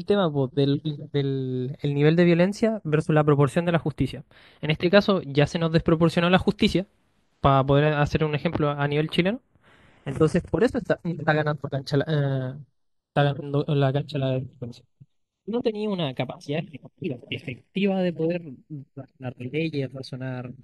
el tema, po, del, del el nivel de violencia versus la proporción de la justicia. En este caso, ya se nos desproporcionó la justicia, para poder hacer un ejemplo a nivel chileno. Entonces, por eso está, está ganando cancha la, eh, está ganando la cancha la delincuencia. No tenía una capacidad efectiva, efectiva de poder razonar leyes, razonar